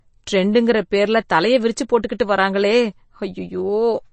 ட்ரெண்ட்ங்கற பேர்ல தலைய விரிச்சு போட்டுகிட்டு வராங்களே, அய்யய்யோ.